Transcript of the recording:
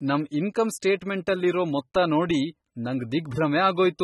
ನಮ್ ಇನ್ಕಮ್ ಸ್ಟೇಟ್ಮೆಂಟಲ್ಲಿರೋ ಮೊತ್ತ ನೋಡಿ ನಂಗ್ ದಿಗ್ಭ್ರಮೆ ಆಗೋಯ್ತು.